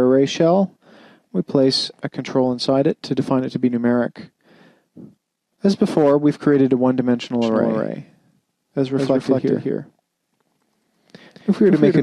array shell. We place a control inside it to define it to be numeric. As before, we've created a one-dimensional array, as reflected here. If we were to make a